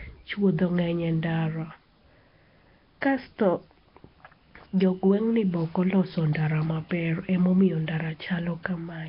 chwodho ng'eny e ndara. Kasto jogweng'ni be ok oloso ndara maber, emomiyo ndara chalo kame.